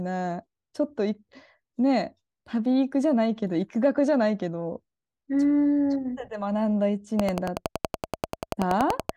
なちょっとね旅くじゃないけど、育学じゃないけど、ちょっとで学んだ1年だった